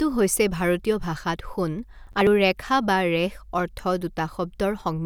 হৈছে ভাৰতীয় ভাষাত সোণ আৰু ৰেখা বা ৰেশ অৰ্থ দুটা শব্দৰ